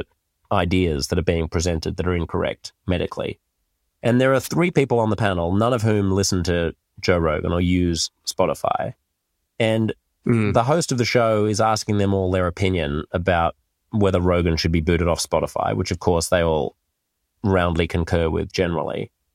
ideas that are being presented that are incorrect medically. And there are three people on the panel, none of whom listen to Joe Rogan or use Spotify. And mm. the host of the show is asking them all their opinion about whether Rogan should be booted off Spotify, which of course they all roundly concur with generally.